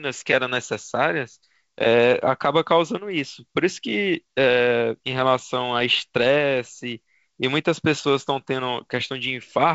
que eram necessárias, eh, acaba causando isso. Por isso que eh, em relação a estresse e muitas pessoas estão tendo questão de infarto,